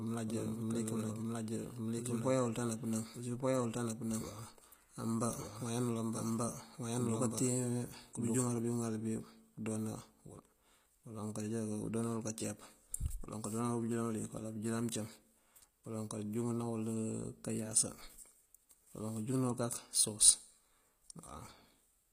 wala mëlaj mëlik mëlaj. Mëmpurësir pëwayan kak ná pënam ambá këwayan wul ambá këteen bëjúŋar bí mëŋal bí pëdoona. Baloŋ kajá pëdoona wul kaceep, baloŋ kadoona wul bëjëlan iliyëk wala bëjëlan mëncam, baloŋ kajúŋëna wul kayasa, baloŋ kajúŋëna wul kak soos waw.